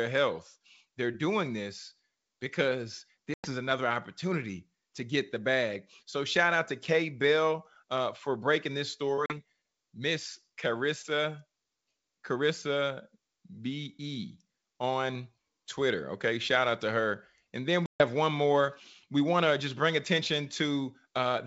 health. They're doing this because this is another opportunity to get the bag. So shout out to Kay Bell uh, for breaking this story. Miss Carissa, Carissa BE on Twitter. Okay, shout out to her. And then we have one more. We want to just bring attention to uh,